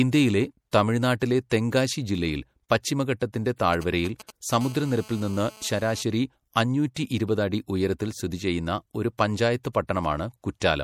ഇന്ത്യയിലെ, തമിഴ്നാട്ടിലെ തെങ്കാശി ജില്ലയിൽ പശ്ചിമഘട്ടത്തിന്റെ താഴ്വരയിൽ, സമുദ്രനിരപ്പിൽ നിന്ന് ശരാശരി അഞ്ഞൂറ്റി ഇരുപത് അടി ഉയരത്തിൽ സ്ഥിതി ചെയ്യുന്ന, ഒരു പഞ്ചായത്ത് പട്ടണമാണ് കുറ്റാലം.